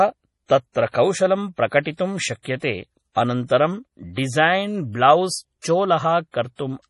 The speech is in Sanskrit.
तत्र कौशलं प्रकटितुं शक्यते अनन्तरं डिज़ैन् ब्लौस् चोलः कर्तुम्